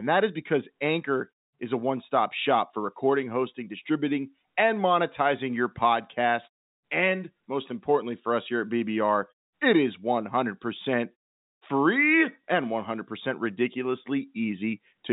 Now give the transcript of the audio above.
and that is because Anchor is a one-stop shop for recording, hosting, distributing, and monetizing your podcast and most importantly for us here at BBR, it is 100% free and 100% ridiculously easy to